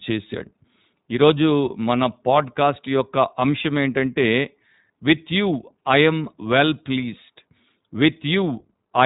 చేశాడు ఈరోజు మన పాడ్కాస్ట్ యొక్క అంశం ఏంటంటే with you I'm well pleased with you